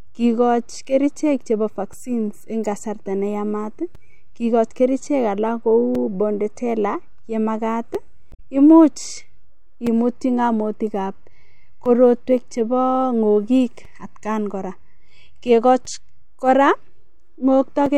kikoch kerichek chebo vaccines eng' kasarta neyamat kikoch kerichek alak kou bortedella yemakat imuch imutchi ng'otutikab korotwek chebo ng'okik at kan kora kekoch kora Ng'okto